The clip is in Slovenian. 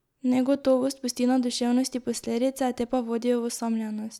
Negotovost pusti na duševnosti posledice, te pa vodijo v osamljenost.